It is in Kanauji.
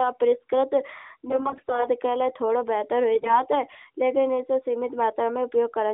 अप्रशिक्षित नमक स्वाद के लिए थोड़े बेहतर हो जात है लेकिन इसे सीमित मात्रा में उपयोग करण